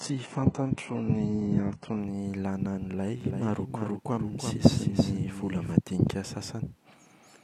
Tsy fantatro ny antony ilàna an’ilay marokoroko amin’ny sisin’ny vola madinika sasany.